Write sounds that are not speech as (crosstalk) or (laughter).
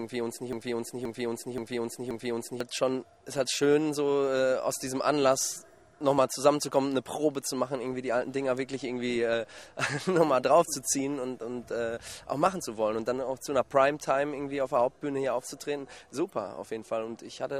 irgendwie halt schon, ist halt schön, so äh, aus diesem Anlass nochmal zusammenzukommen, eine Probe zu machen, irgendwie die alten Dinger wirklich irgendwie äh, (laughs) nochmal draufzuziehen und, und äh, auch machen zu wollen und dann auch zu einer Primetime irgendwie auf der Hauptbühne hier aufzutreten. Super, auf jeden Fall. Und ich hatte